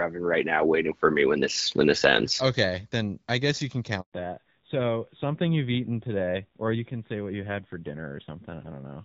oven right now, waiting for me when this when this ends. Okay, then I guess you can count that. So something you've eaten today, or you can say what you had for dinner or something. I don't